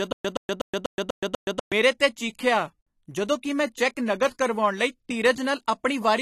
ਮੇਰੇ 'ਤੇ ਚੀਖਿਆ ਜਦੋਂ ਕਿ ਮੈਂ ਚੈੱਕ ਨਕਦ ਕਰਵਾਉਣ ਲਈ ਧੀਰਜ ਨਾਲ ਆਪਣੀ ਵਾਰੀ